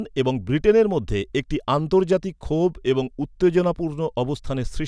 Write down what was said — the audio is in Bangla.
এবং ব্রিটেনের মধ্যে একটি আন্তর্জাতিক ক্ষোভ এবং উত্তেজনাপূর্ণ অবস্থানের